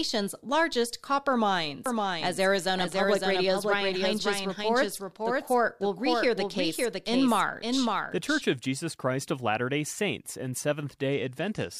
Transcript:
nation's largest copper mines. As Arizona Public Radio's Ryan Heinsius reports, the court will rehear the case in March. The Church of Jesus Christ of Latter day Saints and Seventh day Adventists,